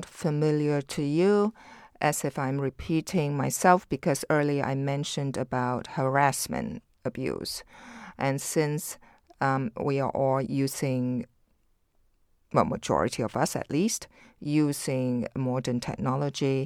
familiar to you as if I'm repeating myself because earlier I mentioned about harassment abuse. And since um, we are all using well, majority of us at least, using modern technology.